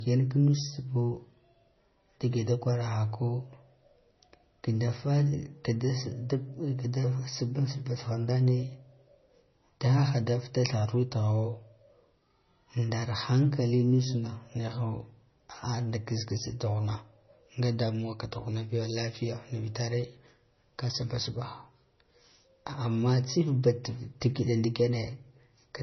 ka yauk nus sbo dage da kwarahako, kida fa kda sba dag kad sbba sba tsha ndane dahada fta thar withaho, ndar hankali nusna niho a da ksks duhna nga damuwa ka duhna biya lafiya nivitare ka sbasbaha, amma tsif ba tgiɗa ndikene ka